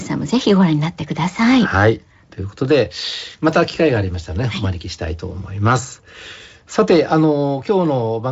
さんもぜひご覧になってください。はいということでまた機会がありましたらね、お招きしたいと思います。はいさて、あの、今日の番